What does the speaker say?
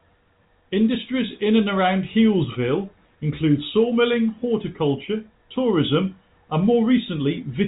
Industries in and around Healesville include sawmilling, horticulture, tourism and, more recently,